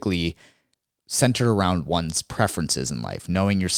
typically centered around one's preferences in life, knowing